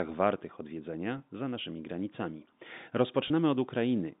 wartych odwiedzenia za naszymi granicami. Rozpoczynamy od Ukrainy.